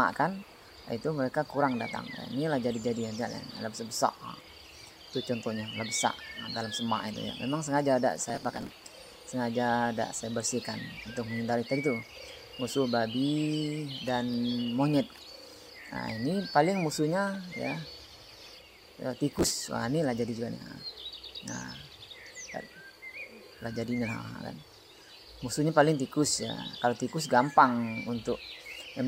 kan itu mereka kurang datang ini nah, inilah jadi-jadian jalan ada besar itu contohnya lebih besar nah, dalam semak itu ya memang sengaja ada saya pakai sengaja ada saya bersihkan untuk menghindari tadi tuh musuh babi dan monyet nah ini paling musuhnya ya Ya, tikus wah ini lah jadi juga nih nah kan. lah jadi nih kan musuhnya paling tikus ya kalau tikus gampang untuk